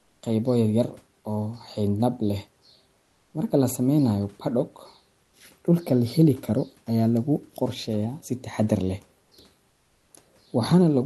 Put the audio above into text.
qaybo yar yar oo xayndaab leh. Marka la sameynayo paddock, dhulka la heli karo ayaa lagu qorsheeyaa si taxaddar leh, waxaana lagu